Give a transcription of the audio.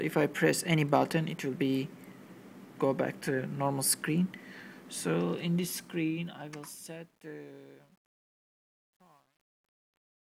if I press any button it will be go back to normal screen so in this screen I will set the uh, time now time